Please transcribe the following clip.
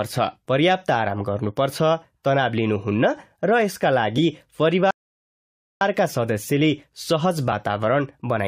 पर्याप्त आराम गर्नुपर्छ तनाव लिनुहुन्न र यसका लागि परिवारका सदस्यले सहज वातावरण